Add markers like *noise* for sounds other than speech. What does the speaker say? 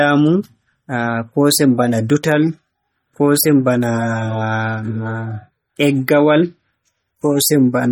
*hesitation* koosen bana dutal, koosen bana *hesitation* eggawal, koosen bana